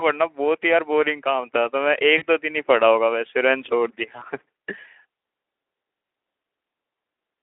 पढ़ना बहुत ही यार बोरिंग काम था तो मैं एक दो दिन ही पढ़ा होगा बस फिर मैंने छोड़ दिया